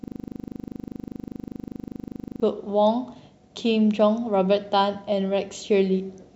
include Wong Kin Jong Robert Tan and Rex Shelley